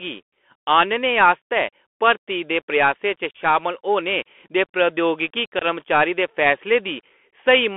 गी आह्‌नने आस्तै भर्ती दे प्रयासें च शामल होने दे प्रौद्योगिकी कर्मचारी दे फैसले दी स्हेई